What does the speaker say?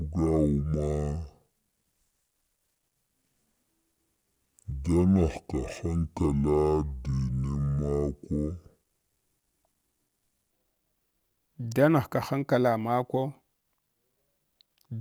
wuma da naghka hankala dimin mako, da naghka hankala mako,